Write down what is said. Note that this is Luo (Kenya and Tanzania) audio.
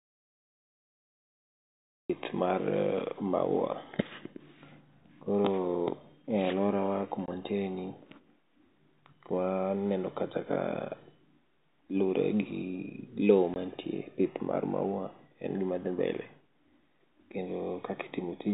pith mar maua. Koro e alwora wa kuma antiere ni, twaneno kata ka luwore gi lowo mantie pith mar maua en gima dhi mbele. Kendo kaka itimo